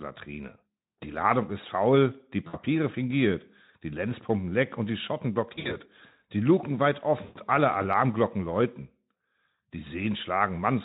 Latrine. Die Ladung ist faul, die Papiere fingiert, die Lenzpumpen leck und die Schotten blockiert, die Luken weit offen und alle Alarmglocken läuten. Die Seen schlagen